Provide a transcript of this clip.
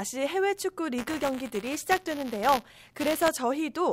해외 축구 리그 경기들이 시작되는데요. 그래서 저희도